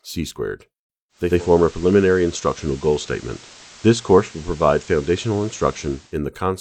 C squared. They form a preliminary instructional goal statement. This course will provide foundational instruction in the